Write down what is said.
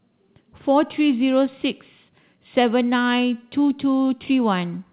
four three zero six seven nine two two three one